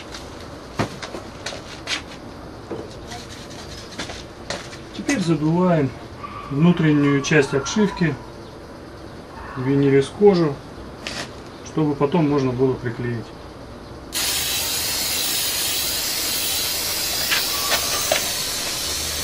Теперь задуваем внутреннюю часть обшивки, винили с кожу, чтобы потом можно было приклеить.